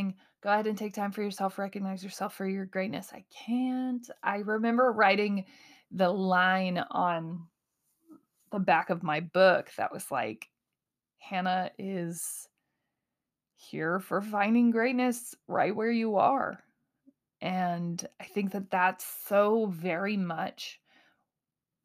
thing. Go ahead and take time for yourself, recognize yourself for your greatness. I can't. I remember writing the line on the back of my book that was like, Hannah is here for finding greatness right where you are. And I think that that's so very much